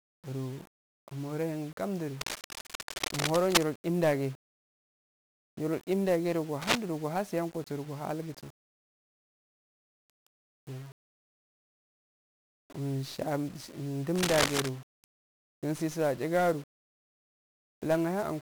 wene ngamdudu wehan niro il-ilm daghe umhoro niro im-daghe niro imdagha doh gohandudu gohasiyango sodu gohan algusso umdulmdaghedo gum ssishm atsisayodu bulan ayaanko-tso